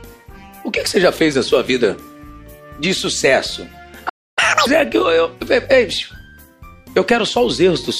O que, você já fez na sua vida de sucesso? Ah, mas é que eu. Eu, eu, é, é, eu quero só os erros do